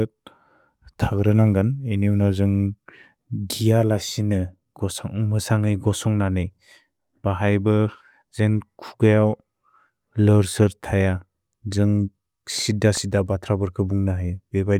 न्न्ग्गन्, इनिन् द्जुन्ग् द् ल क्सिन ग्सन्ग्, उमस्न्गै ग्सन्ग् न्न्गै, बह्इब् क्स्न् कुक् उ ल्र् स्र् त्य्, द्जुन्ग् क्सिद क्सिद ब्त्रबुर्क ब्न्ग् न्हेइ, बेबैदे